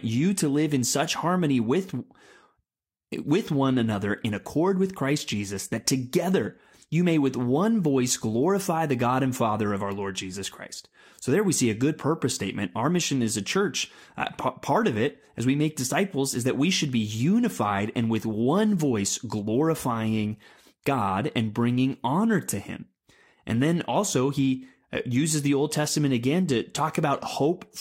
you to live in such harmony with, with one another in accord with Christ Jesus that together you may with one voice glorify the God and Father of our Lord Jesus Christ. So there we see a good purpose statement. Our mission as a church, uh, p- part of it as we make disciples is that we should be unified and with one voice glorifying God and bringing honor to him. And then also he uh, uses the Old Testament again to talk about hope